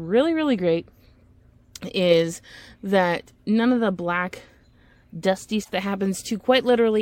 really, really great is that none of the black dusty that happens to quite literally